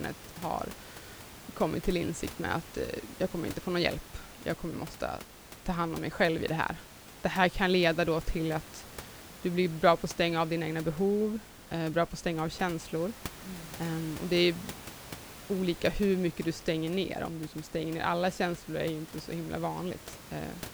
barnet har kommit till insikt med att eh, jag kommer inte få någon hjälp. Jag kommer måste ta hand om mig själv i det här. Det här kan leda då till att du blir bra på att stänga av dina egna behov, eh, bra på att stänga av känslor. Mm. Ehm, och det är olika hur mycket du stänger ner. Om du som stänger ner alla känslor är ju inte så himla vanligt.